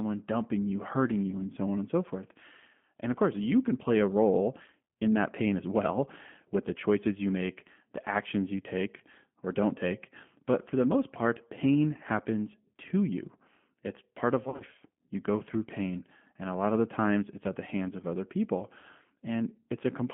someone dumping you, hurting you, and so on and so forth. And of course, you can play a role in that pain as well with the choices you make, the actions you take or don't take. But for the most part, pain happens to you. It's part of life. You go through pain. And a lot of the times it's at the hands of other people. And it's a component